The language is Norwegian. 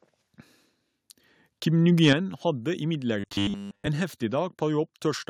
Kim Nguyen hadde imidlertid en heftig dag på jobb